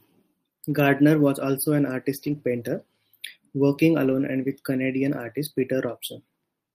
Gardner was also an artistic painter, working alone and with Canadian artist Peter Robson.